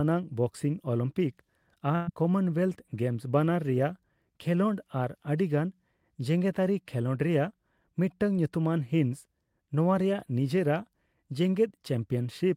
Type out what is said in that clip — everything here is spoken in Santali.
ᱵᱚᱠᱥᱤᱝ ᱚᱞᱤᱢᱯᱤᱠ ᱟᱨ ᱠᱚᱢᱚᱱᱼᱳᱭᱮᱞᱛᱷ ᱜᱮᱢᱥ ᱵᱟᱱᱟᱨ ᱨᱮᱭᱟᱜ ᱠᱷᱮᱞᱚᱸᱰ ᱟᱨ ᱟᱹᱰᱤᱜᱟᱱ ᱡᱮᱜᱮᱛᱟᱹᱨᱤ ᱠᱷᱮᱞᱚᱸᱰ ᱨᱮᱭᱟᱜ ᱢᱤᱫᱴᱟᱝ ᱧᱩᱛᱩᱢᱟᱱ ᱦᱤᱸᱥ ᱾ ᱱᱚᱣᱟ ᱨᱮᱭᱟᱜ ᱱᱤᱡᱮᱨᱟᱜ ᱡᱮᱜᱮᱫ ᱪᱟᱢᱯᱤᱭᱚᱱᱥᱤᱯ